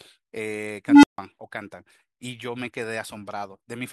eh, cantaban o cantan. Y yo me quedé asombrado. De mi